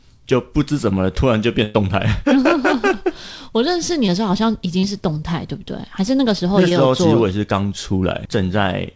就不知怎么了，突然就变动态。我认识你的时候，好像已经是动态，对不对？还是那个时候也有做？那时候其实我也是刚出来，正在